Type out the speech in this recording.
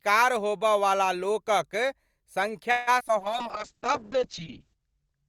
शिकार होब वाला लोक क सँख्या सँ हम स्तब्ध छी।